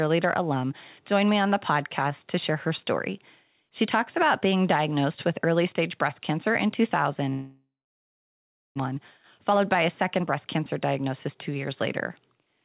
cheerleader alum, joined me on the podcast to share her story. She talks about being diagnosed with early stage breast cancer in 2000 31, followed by a second breast cancer diagnosis two years later.